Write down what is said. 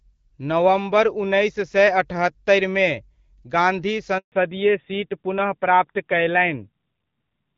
नवम्बर उन्नैस सए अठहत्तरिमे, गांधी सन्सदीय सीट पुनः प्राप्त कयलनि।